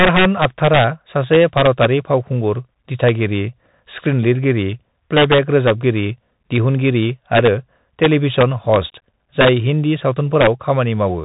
"फरहान आख्तारा सासे भारतारि फावखुंगुर, दिथागिरि, स्कृनलिरगिरि, प्लेबेक रोजाबगिरि, दिहुनगिरि आरो टेलीभिजन हस्ट जाय हिंदी सावथुनफोराव खामानि मावो।"